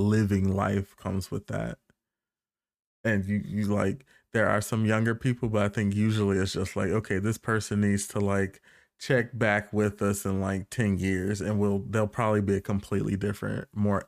living life comes with that and you you like there are some younger people but i think usually it's just like okay this person needs to like check back with us in like 10 years and we'll they'll probably be a completely different more